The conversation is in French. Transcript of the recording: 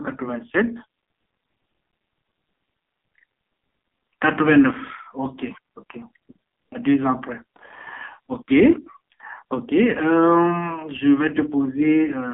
1787, 89. OK, OK, à deux ans près. OK, OK. euh, je vais te poser euh,